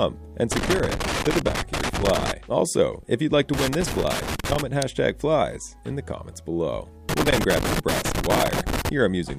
and secure it to the back of your fly. Also, if you'd like to win this fly, comment hashtag flies in the comments below. We'll then grab some Brassie wire, here I'm using